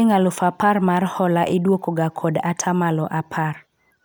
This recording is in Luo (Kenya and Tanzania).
alufu apar mar hola idwoko ga kod atamalo apar